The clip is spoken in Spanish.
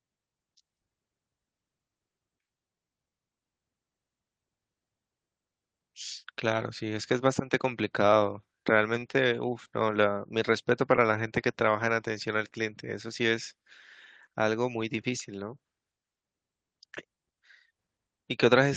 Claro, sí, es que es bastante complicado. Realmente, uff, no, la, mi respeto para la gente que trabaja en atención al cliente, eso sí es algo muy difícil, ¿no? ¿Y qué otras